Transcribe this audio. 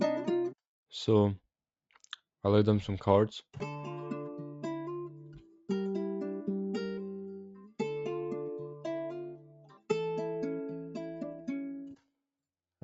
So I laid them some chords. And